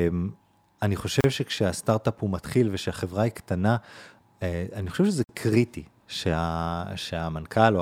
אני חושב שכשהסטארט-אפ הוא מתחיל ושהחברה היא קטנה, אני חושב שזה קריטי. שה, שהמנכ"ל או